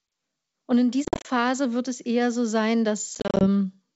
Und in dieser Phase wird es eher so sein, dass ähm,